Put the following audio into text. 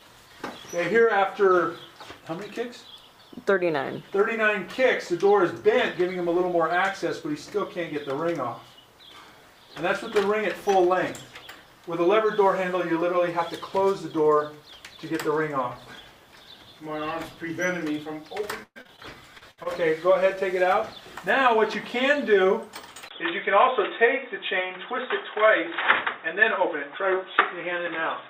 Okay, here after how many kicks? 39. 39 kicks. The door is bent, giving him a little more access, but he still can't get the ring off. And that's with the ring at full length. With a levered door handle, you literally have to close the door to get the ring off. My arm's preventing me from opening it. Okay, go ahead, take it out. Now, what you can do is you can also take the chain, twist it twice, and then open it. Try sticking your hand in now.